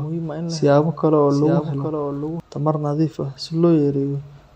muhiim ah in la helo siyaabo kale oo lagu helo tamar nadiif ah si loo yareeyo